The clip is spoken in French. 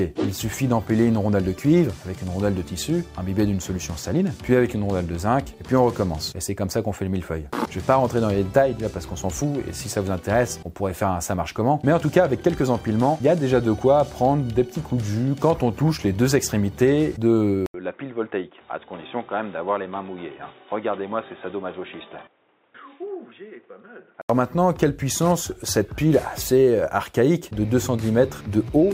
Il suffit d'empiler une rondelle de cuivre avec une rondelle de tissu, imbibée d'une solution saline, puis avec une rondelle de zinc, et puis on recommence. Et c'est comme ça qu'on fait le millefeuille. Je vais pas rentrer dans les détails là parce qu'on s'en fout, et si ça vous intéresse, on pourrait faire un ça marche comment. Mais en tout cas, avec quelques empilements, il y a déjà de quoi prendre des petits coups de jus quand on touche les deux extrémités de la pile voltaïque, à condition quand même d'avoir les mains mouillées. Hein. Regardez-moi ces sadomasochistes. Alors maintenant, quelle puissance cette pile assez euh, archaïque de 210 mètres de haut